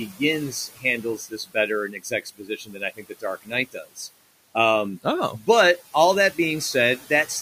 Begins handles this better in exposition than I think The Dark Knight does. Um, oh, but all that being said, that's